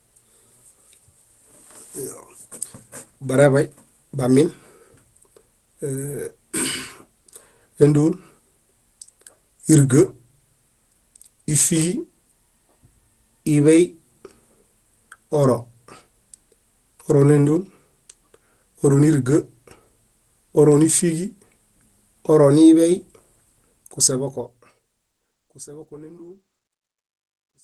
Iyo. Bareḃay, banin, éndon, íriga, ífiiġi iḃey, oro; oro néndon, oro níriga, oro nífiġi, oro niḃey, kuseḃoko, kuseḃoko néndon,